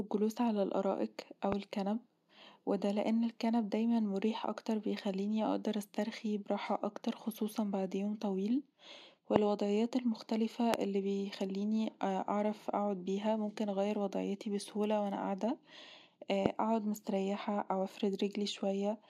الجلوس على الأرائك او الكنب، وده لأن الكنب دايما مريح أكتر بيخليني أقدر استرخي براحه أكتر خصوصا بعد يوم طويل، والوضعيات المختلفه اللي بيخليني أعرف اقعد بيها ممكن اعير وضعيتي بسهوله وانا قاعده، اقعد مستريحه او افرد رجلي شويه،